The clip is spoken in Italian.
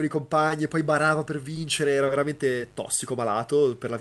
i compagni e poi barava per vincere, era veramente tossico, malato per la